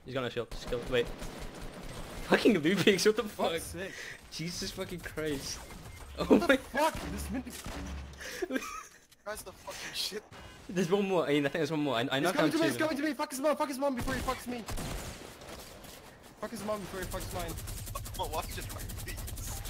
He's got no shield. Just kill. Wait. Fucking Lupix, what the fuck? Sick. Jesus fucking Christ. Oh what my fuck? This mini. That's the fucking shit. There's one more. I mean, I think there's one more. I, I know he's coming to me. He's coming to me. Fuck his mom. Fuck his mom before he fucks me. Fuck his mom before he fucks mine. But watch it, my